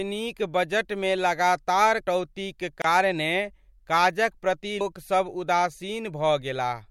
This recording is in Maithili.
कम्पनीक बजटमे लगातार कटौतीक कारणेँ काजक प्रति लोकसभ उदासीन भऽ गेलाह।